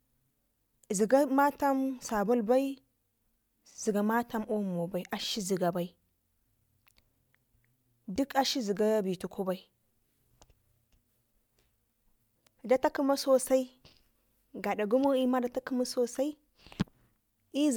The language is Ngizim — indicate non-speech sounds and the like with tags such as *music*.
ziga matam sabul bai zema tam omo bai akshi ziga bai dik akshi ziga betuku bai data gema sosai gadagəmo ima data gema sosai *noise*